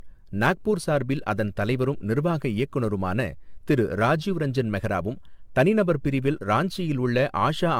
நாக்பூர் சார்பில் அதன் தலைவரும், நிர்வாக இயக்குனருமான திரு ராஜீவ் ரஞ்சன் மெஹ்ராவும், தனிநபர் பிரிவில் ராஞ்சியில் உள்ள ஆஷா